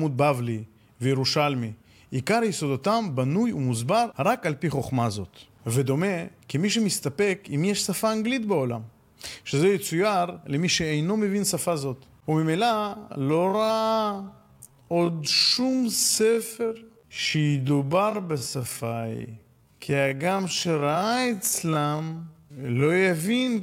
בבלי וירושלמי, עיקר יסודותם בנוי ומוסבר רק על פי חוכמה זאת. ודומה כמי שמסתפק אם יש שפה אנגלית בעולם. שזה יצויר למי שאינו מבין שפה זאת, וממילא לא ראה עוד שום ספר שידובר בשפה ההיא, כי הגם שראה אצלם, לא יבין